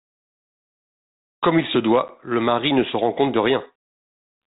Comme il se doit, le mari ne se rend compte de rien.